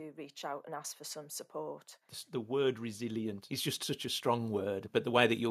reach out and ask for some support. The word resilient is just such a strong word, but the way that you're